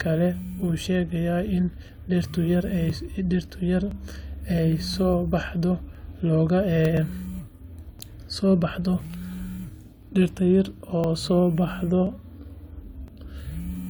kale u sharxayaa in dhirta yar ee soo baxda